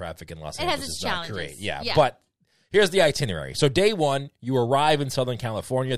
traffic in Los it Angeles is challenges. not great. Yeah, yeah, but here's the itinerary. So day one, you arrive in Southern California.